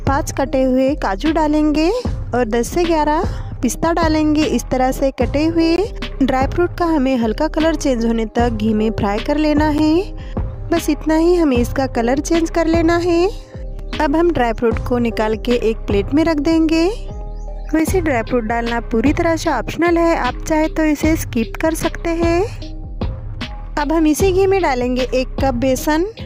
पाँच कटे हुए काजू डालेंगे और दस से ग्यारह पिस्ता डालेंगे इस तरह से कटे हुए ड्राई फ्रूट का हमें हल्का कलर चेंज होने तक घी में फ्राई कर लेना है बस इतना ही हमें इसका कलर चेंज कर लेना है अब हम ड्राई फ्रूट को निकाल के एक प्लेट में रख देंगे वैसे ड्राई फ्रूट डालना पूरी तरह से ऑप्शनल है आप चाहे तो इसे स्किप कर सकते हैं अब हम इसी घी में डालेंगे एक कप बेसन